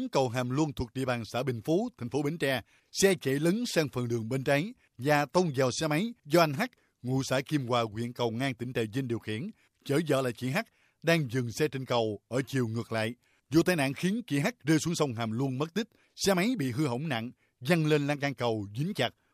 cầu Hàm Luông thuộc địa bàn xã Bình Phú, thành phố Bến Tre, xe chạy lấn sang phần đường bên trái và tông vào xe máy do anh H, ngụ xã Kim Hòa, huyện Cầu Ngang, tỉnh Trà Vinh điều khiển, chở vợ là chị H đang dừng xe trên cầu ở chiều ngược lại. Vụ tai nạn khiến chị H rơi xuống sông Hàm Luông mất tích, xe máy bị hư hỏng nặng, văng lên lan can cầu dính chặt.